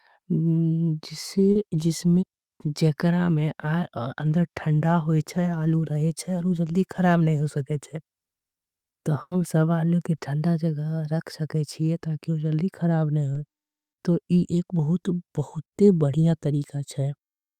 ज़ेकरा में आलू ठंडा होय छे। खराब नई होय छे त हम सब आलू के ठंडा। जगह में रख सके छीये जेकरा से ऊ खराब। न होय त ई एक बहुते बढ़िया तरीका छे।